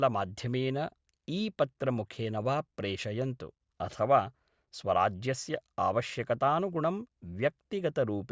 E पत्रमुखेन वा प्रेषयन्तु, अथवा स्वराज्यस्य आवश्यकतानुगुणं व्यक्तिगतरूपेण